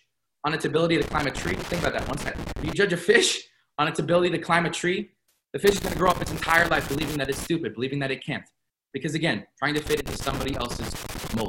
on its ability to climb a tree, think about that one sec. If you judge a fish on its ability to climb a tree, the fish is gonna grow up its entire life believing that it's stupid, believing that it can't. Because again, trying to fit into somebody else's mold.